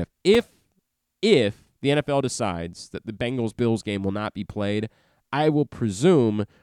If, if the NFL decides that the Bengals Bills game will not be played, I will presume